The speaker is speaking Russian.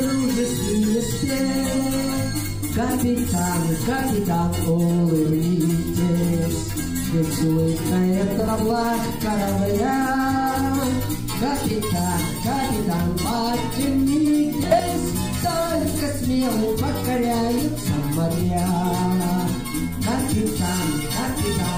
подружески не спел. Капитан, капитан, улыбнитесь, Ведь улыбка — это флаг корабля. Капитан, капитан, подтянитесь, Только смело покоряются моря